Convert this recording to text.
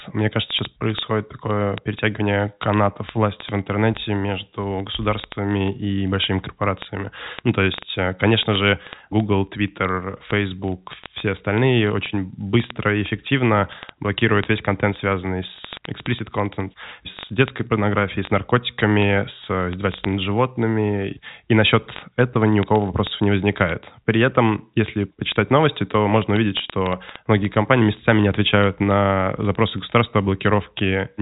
Мне кажется, сейчас происходит такое перетягивание канатов власти в интернете между государствами и большими корпорациями. Ну, то есть, э, конечно же, Google, Twitter, Facebook, все остальные очень быстро и эффективно блокируют весь контент, связанный с explicit content, с детской порнографией, с наркотиками, с издевательством над животными. И насчет этого ни у кого вопросов не возникает. При этом, если почитать новости, Microsoft, то можно увидеть, что многие компании месяцами не отвечают на запросы государства о блокировке